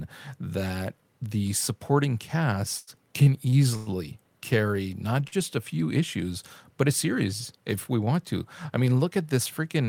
that the supporting cast can easily carry not just a few issues, but a series if we want to. I mean, look at this freaking